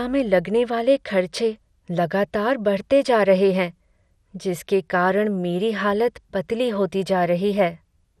में लगने वाले खर्चे लगातार बढ़ते जा रहे हैं जिसके कारण मेरी हालत पतली होती जा रही है।